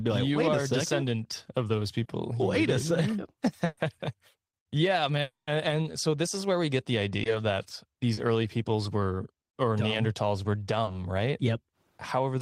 they'd be like, you wait are a second. descendant of those people. Wait a second. yeah, man. And, and, so this is where we get the idea that these early peoples were, or dumb. Neanderthals were dumb, right? Yep. However,